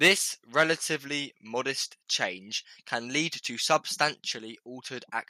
This relatively modest change can lead to substantially altered